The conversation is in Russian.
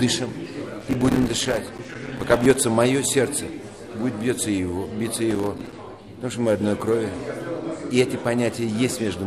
дышим и будем дышать. Пока бьется мое сердце, будет бьется его, биться его, потому что мы одной крови. И эти понятия есть между